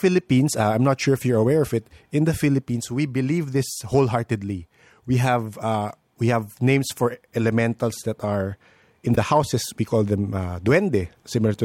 Philippines, uh, I'm not sure if you're aware of it, in the Philippines, we believe this wholeheartedly. We have, uh, we have names for elementals that are in the houses, we call them uh, duende, similar to